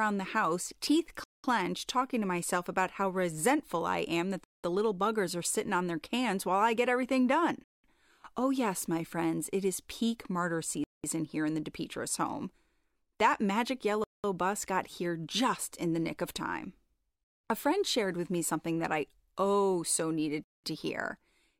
around the house, teeth clenched, talking to myself about how resentful I am that the little buggers are sitting on their cans while I get everything done. Oh, yes, my friends, it is peak martyr season here in the DePetris home. That magic yellow bus got here just in the nick of time. A friend shared with me something that I oh so needed to hear.